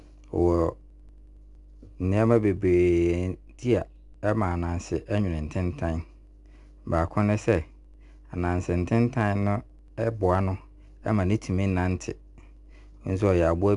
Wɔ nneɛma bebree nti a ɛma Ananse nwono ntentan. Baako ne sɛ, ntentan no ɛboa no ma no tumi nante. Wahu sɛ ɔyɛ aboa